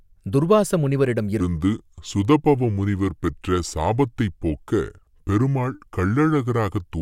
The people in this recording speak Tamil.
துர்வாச முனிவரிடமிருந்து சுதபவ முனிவர் பெற்ற சாபத்தைப் போக்க பெருமாள் கள்ளழகராகத்